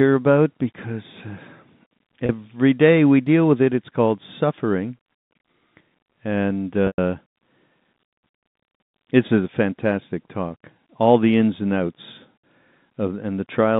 hear about because uh, every day we deal with it. It's called suffering. And uh, this is a fantastic talk. All the ins and outs of and the trials